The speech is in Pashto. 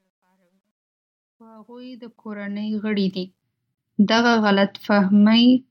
لپاره وي، خو هغوی د کورنۍ غړي دي. دغه غلط فهمۍ